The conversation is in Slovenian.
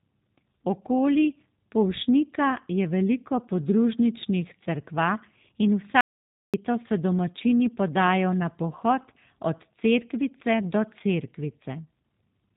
Okoli Polšnika je veliko podružničnih cerkva in vsako leto se domačini podajo na pohod Od cerkvice do cerkvice.